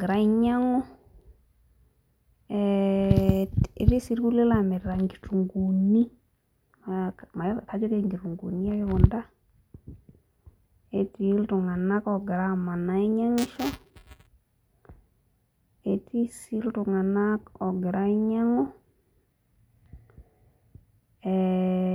ainyiang'u eh etii sii irkulie lomirta inkitunguuni uh ma kajo kenkitunguuni ake kunda netii iltung'anak ogira amanaa ainyiang'isho etii sii iltung'anak ogira ainying'u eh